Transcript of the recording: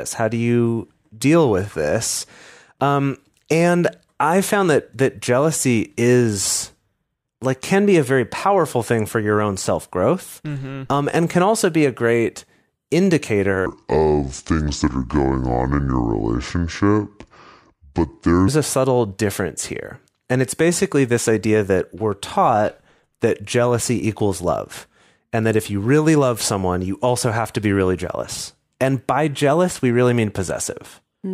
this? How do you deal with this? Um, and I found that that jealousy is like can be a very powerful thing for your own self growth, mm-hmm. um, and can also be a great indicator of things that are going on in your relationship, but there's a subtle difference here. And it's basically this idea that we're taught that jealousy equals love, and that if you really love someone, you also have to be really jealous. And by jealous, we really mean possessive.